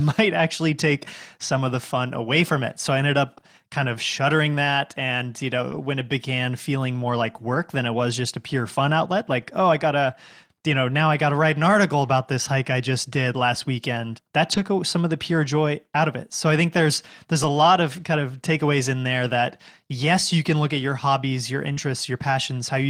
might actually take some of the fun away from it. So I ended up kind of shuttering that. And, you know, when it began feeling more like work than it was just a pure fun outlet, like, oh, I got to you know, now I got to write an article about this hike I just did last weekend. That took some of the pure joy out of it. So I think there's there's a lot of kind of takeaways in there that yes, you can look at your hobbies, your interests, your passions, how you